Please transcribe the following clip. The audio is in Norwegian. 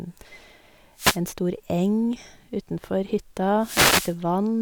En stor eng utenfor hytta, et lite vann